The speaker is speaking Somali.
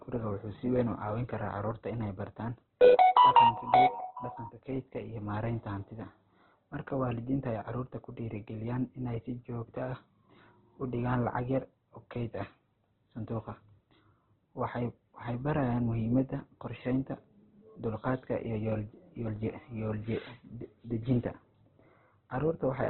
guriga wuxuu si wayn u caawin karaa carruurta inay bartaan, dhaqanka keyd, dhaqanka keydka iyo maaraynta hantida. Marka waalidiintu ay carruurta ku dhigayaan inay si joogto ah u dhigaan lacag yar oo keyd ah santuuqa. Waxay barayaan muhiimada qorsheynta, dulqaadka iyo yolja yolja yolje dajinta. Carruurta waxay